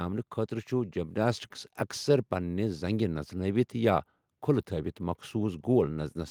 بَناونہٕ خٲطرٕ، چُھ جِمناسٹکس اَکثَر پَننہِ زَنٛگہٕ نژنٲوِتھ یا كُھلہٕ تھٲوِتھ مخصوص گول نژنس